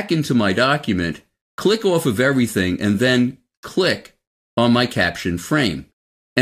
into my document, click off of everything, and then click on my caption frame